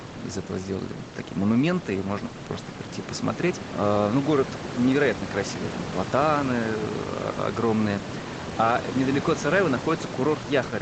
из этого сделали такие монументы, и можно просто прийти посмотреть. А, ну, город невероятно красивый, там платаны э, огромные. А недалеко от Сараева находится курорт Яхарина.